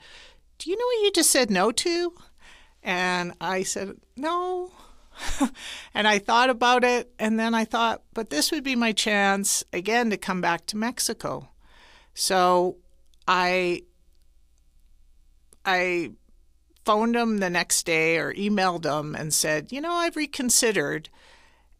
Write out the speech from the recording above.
"Do you know what you just said no to?" And I said, "No." and I thought about it and then I thought, "But this would be my chance again to come back to Mexico." So I I phoned him the next day or emailed him and said, you know, I've reconsidered.